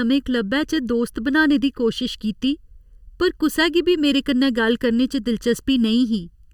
नमें क्लबै च दोस्त बनाने दी कोशश कीती, पर कुसै गी बी मेरे कन्नै गल्ल करने च दिलचस्पी नेईं ही।